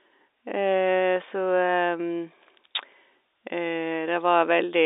Så det var veldig